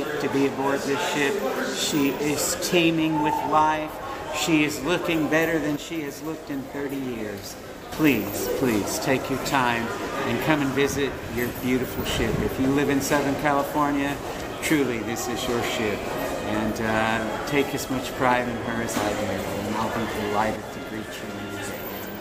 to be aboard this ship. She is teeming with life. She is looking better than she has looked in 30 years. Please, please take your time and come and visit your beautiful ship. If you live in Southern California, truly, this is your ship. And uh, take as much pride in her as I do, and I'll be delighted to greet you. in